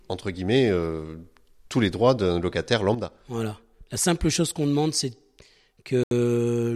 entre guillemets tous les droits d'un locataire lambda. Voilà. La simple chose qu'on demande, c'est que